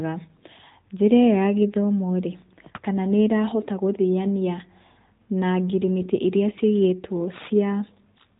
njĩra ĩyo ya gĩthomo-rĩ, kana nĩrahota gũthiania na ngirimiti iria cigĩtwo cia